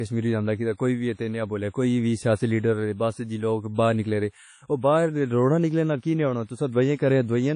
کشمیر میں ہمارا کوئی بھی اتنا بولا کوئی بھی سیاسی لیدر باس جی لوگ باہر نکلے ہوئے ہیں باہر روٹر نکلے نا کہاں آنا ہے تو دھویاں کر رہے ہیں